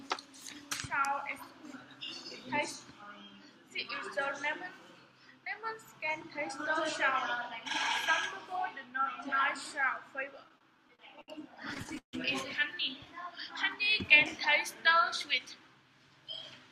Chow taste. See, it's the lemon. can taste the chow. Some people do not nice chow flavor. See, honey. Honey can taste the sweet.